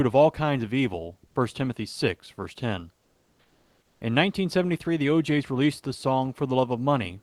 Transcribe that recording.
of all kinds of evil. 1 Timothy 6, verse 10. In 1973, the O'Jays released the song For the Love of Money